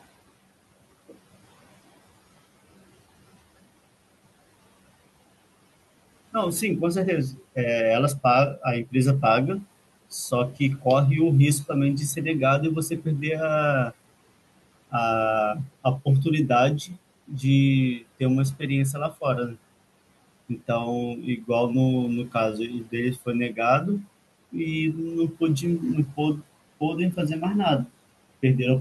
Não, sim, com certeza. É, elas pa- a empresa paga, só que corre o risco também de ser negado e você perder a, a, a oportunidade de ter uma experiência lá fora, né? Então, igual no, no caso, o deles foi negado e não pude, não pô- podem fazer mais nada. Perderam a